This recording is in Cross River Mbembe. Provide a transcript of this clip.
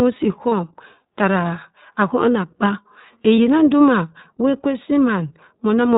monosi ighom, tara ahonakpa, eyina ndoma wa ekwe sii mann mona omo